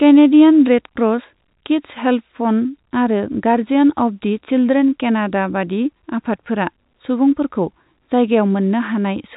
Canadian red cross, kids help phone, आरो guardian of the children Canada बादि आफादफोरा सुबुंफोरखौ जायगायाव मोननो हानाय